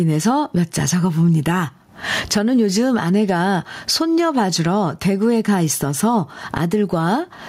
내서 몇 자 적어봅니다. 저는 요즘 아내가 손녀 봐주러 대구에 가 있어서 아들과